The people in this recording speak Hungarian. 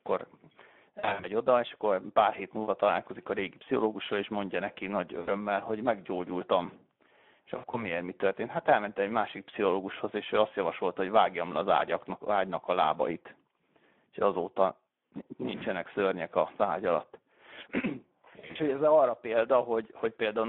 akkor elmegy oda, és akkor pár hét múlva találkozik a régi pszichológussal, és mondja neki nagy örömmel, hogy meggyógyultam. És akkor miért, mi történt? Hát elmentem egy másik pszichológushoz, és ő azt javasolta, hogy vágjam le az ágyaknak, ágynak a lábait. És azóta nincsenek szörnyek az ágy alatt. Igen. És hogy ez arra példa, hogy, hogy például